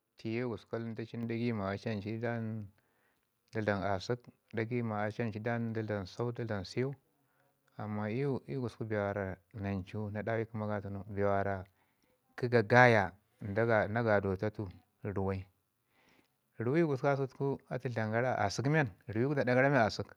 tiye gusku ka ləntacin dagai ma ali ancu nda dlam asək ɗagai ma ancu nɗa dlam sau nda dlam səu amman iyu gusku bee wara nancu na ɗawi gəma ga tun kə ga gaya na gadotatu ruwai. Ruwai gususku gasau dlamin gara asək men ruwai da aəa gara tun dlamin gara asək